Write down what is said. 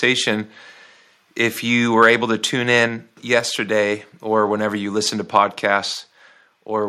conversation. If you were able to tune in yesterday or whenever you listen to podcasts or